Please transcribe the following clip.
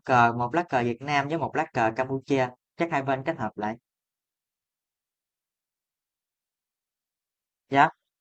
cờ, một lá cờ Việt Nam với một lá cờ Campuchia, chắc hai bên kết hợp lại. Dạ,